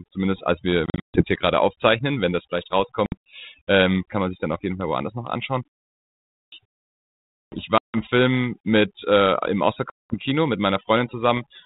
zumindest, als wir, wenn wir das jetzt hier gerade aufzeichnen, wenn das vielleicht rauskommt, ähm, kann man sich dann auf jeden Fall woanders noch anschauen. Ich war dem Film mit äh, im ausverkauften Kino mit meiner Freundin zusammen